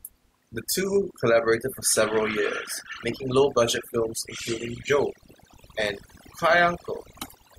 The two collaborated for several years, making low-budget films including "Joe" and "Cry Uncle!